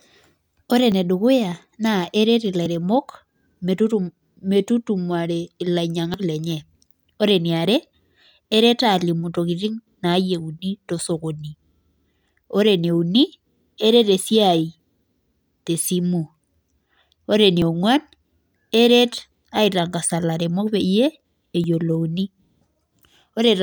koreee ene dukuyaa naa keret ilaeremok metutumore ileinyangak koree eniare eret alimu intokiting nayieuni too sokoni, koree ene uni keret esiai te simu koree eniongwuan eret aitangasa ilairmok peeyie eyioluani koree ta